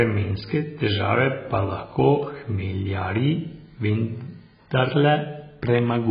vremenske težave pa lahko hmeljarji vendarle premagujejo.